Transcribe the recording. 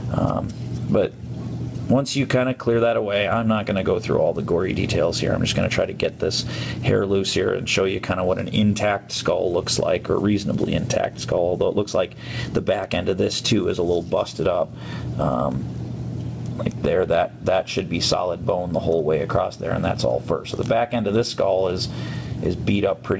um, but once you kind of clear that away, I'm not going to go through all the gory details here. I'm just going to try to get this hair loose here and show you kind of what an intact skull looks like, or reasonably intact skull, although it looks like the back end of this too is a little busted up. Um, like there, that, that should be solid bone the whole way across there, and that's all fur. So the back end of this skull is is beat up pretty